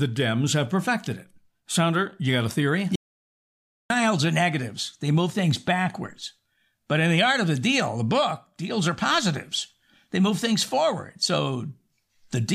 The Dems have perfected it. Sounder, you got a theory? Yeah, Denials are negatives. They move things backwards. But in The Art of the Deal, the book, deals are positives. They move things forward. So the